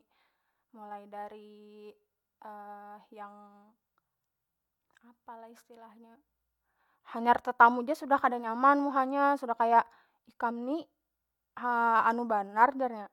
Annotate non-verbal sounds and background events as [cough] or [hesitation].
mulai dari [hesitation] yang apalah istilahnya hanyar tetamu ja sudah kada nyaman muha nya sudah kaya ikam ni [hesitation] anu banar jar nya